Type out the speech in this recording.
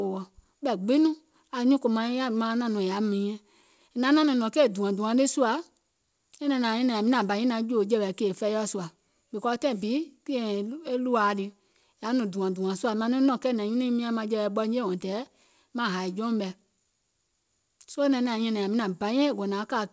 over, ɓɛ̀ gbiŋ nɔŋ anyuùŋ kòmaŋ wi nyȧŋ maaŋ naaŋ nɔŋ è yaȧ miinyɛŋ, è naŋ naȧŋ nɔŋ nɔ̀ŋ kèè dùȧŋ dùȧŋ lii sùȧ nɛ̀ɛŋ naŋ nȧaŋ nyɛ̀nɛ̀ŋ yȧwi nȧȧŋ bȧ nyiŋ naŋ jòò jɛ̀wɛ̀ kèè fɛiɔ̀ sùȧ because taìŋ bi e ɗùȧa lii, è yaȧ nɔŋ dùȧŋ dùȧŋ sùȧ maŋ nɔŋ kɛ̀ɛ̀nɛ̀ŋ nyunùim nyȧŋ maŋjɛ̀wɛ ɓɔnyì until maŋ hàì jɔùŋ mɛ̀, soo nɛ̀ɛŋ naŋ nȧaŋ nyɛ̀nɛ̀ŋ yȧwi nȧȧŋ bȧ nyiŋ gò nȧaŋ kà